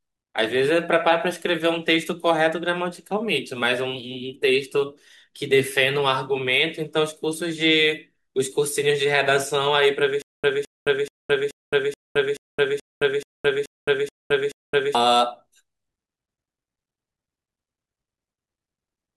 Às vezes é preparar para escrever um texto correto gramaticalmente, mas um, um um texto que defenda um argumento. Então, os cursos de, os cursinhos de redação aí para Ah,